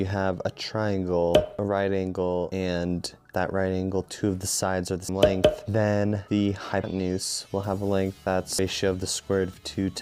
have a triangle a right angle and that right angle, two of the sides are the same length, then the hypotenuse will have a length that's ratio of the square root of two